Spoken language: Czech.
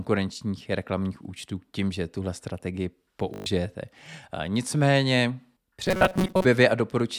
konkurenčních reklamních účtů tím, že tuhle strategii použijete. Nicméně převratní objevy a doporučení